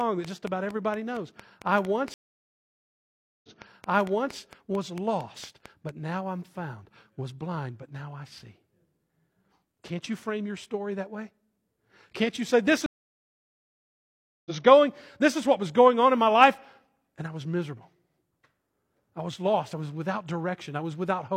song that just about everybody knows. I once was lost, but now I'm found. Was blind, but now I see. Can't you frame your story that way? Can't you say, This was going, this is what was going on in my life, and I was miserable. I was lost, I was without direction, I was without